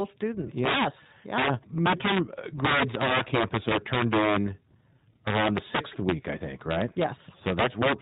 students. Yeah. Yes. Yeah. yeah. Midterm uh, grades on our campus are turned in around the sixth week, I think, right? Yes. So that's we're